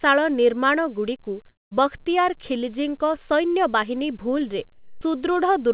ବିଶାଳ ନିର୍ମାଣଗୁଡ଼ିକୁ ବଖ୍‌ତିୟାର ଖିଲ୍‌ଜୀଙ୍କ ସୈନ୍ୟବାହିନୀ ଭୁଲ୍‌ରେ ସୁଦୃଢ଼